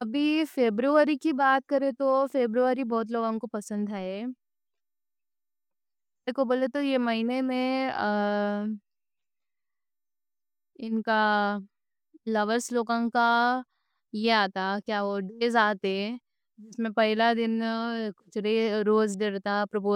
ابھی فروری کی بات کریں تو فروری بہت لوگاں کوں پسند ہے۔ آپ کوں بولے تو یہ مہینے میں ان کا لوورز لوگاں کا ڈیز آتے۔ یہ آتا کہ وہ ڈیز آتے، جس میں پہلا دن روز ڈے رہتا، پروپوز